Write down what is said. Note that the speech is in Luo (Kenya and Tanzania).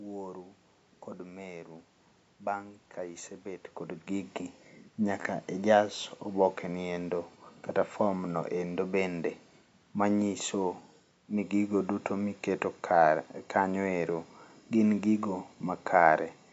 wuoru kod meru. Bang' ka isebet kod gigi, nyaka ijas obokeni endo kata fomno endo bende manyiso ni gigo duto miketo kanyo ero gin gigo makare.